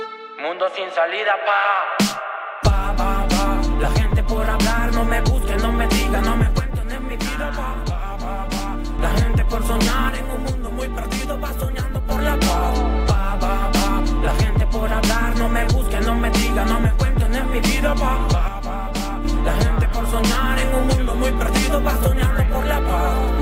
Mundo sin salida, pa. Pa, pa, pa. La gente por hablar no me